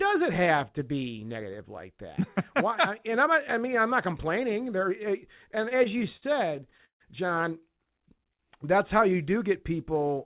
does it have to be negative like that? Why? And I'm I mean, I'm not complaining. There, eh, and as you said, John, that's how you do get people